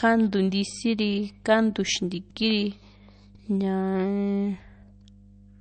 kantu ntisi ri, kantu xintiki ri, ñaa